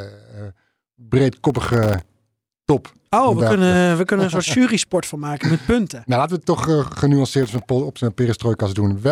uh, breedkoppige top? Oh, we kunnen, we kunnen een soort jury-sport van maken met punten. Nou, laten we het toch eh, genuanceerd op zijn perestrojka's doen.